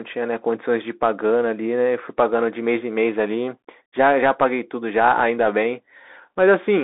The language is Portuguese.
tinha, né, condições de ir pagando ali, né, eu fui pagando de mês em mês ali. Já, já paguei tudo já, ainda bem. Mas assim.